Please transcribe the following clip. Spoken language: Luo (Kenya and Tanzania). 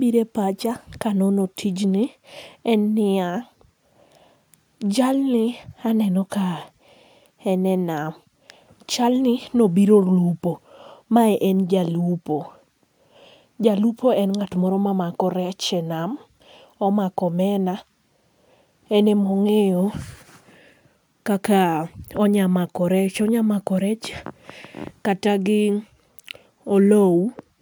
biro e pacha ka aneno tijni en ni ya, jalni aneno ka en e nam chal ni ne obiro lupo. Mae en jalupo, jalupo en ng'ama mako rech e nam , omako omena, en ema ongeyo kaka onya mako rech , onya mako rech kata gi olou